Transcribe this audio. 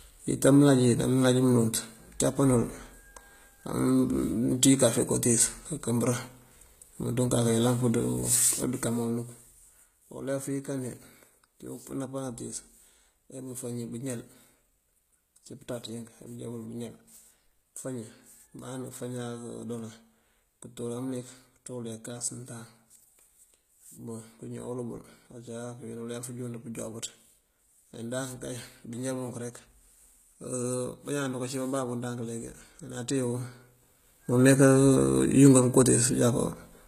Ito mëëlaj mí dí mëëlaj mëëlont këëncápaŋ yël, amëënţíj kafe koontíis këënkëmbërin umënţun aká ayëlan bëţ kákaman unuk. Olef uyënkan uwí, cunk nampaţ nantíis, ajá bëfañ bëñal ací pëţaţ ink ajá búujápil bëñal, këëfañ má bafañaa bëëndolan këëntolan mëlik këënţúl dí kákas nëëndáan. Boŋ këñawël bël acá këwín ulef jundí pëënjúuwáabëţ. Me ndank kay bí já bunk rek, bañaan aruka cí bábabú leegi nánaţe ulef iyankan kotíis ajáaka